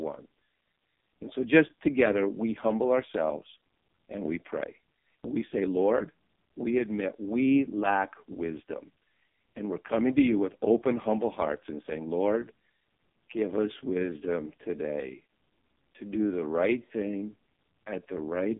1. And so just together we humble ourselves and we pray. we say, "Lord, we admit we lack wisdom." And we're coming to you with open humble hearts and saying, "Lord, give us wisdom today to do the right thing at the right